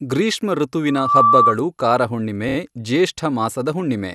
ಗ್ರಿಷ್ಮಋತುವಿನ ಹಬ್ಬಗಳು ಕಾರಹುಣ್ಣಿಮೆ, ಜ್ಯೇಷ್ಠ ಮಾಸದ ಹುಣ್ಣಿಮೆ.